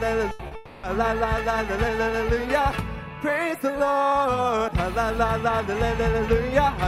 hallelujah, hallelujah. Praise the Lord. Hallelujah,